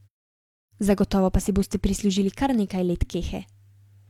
Zagotovo pa si boste prislužili kar nekaj let kehe.